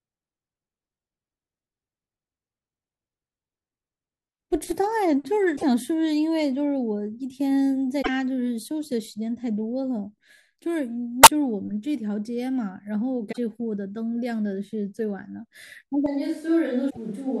不知道哎，就想，是不是因为就是我一天在家就是休息的时间太多了，就是就是我们这条街嘛，然后这户的灯亮的是最晚的，我感觉所有人都我就我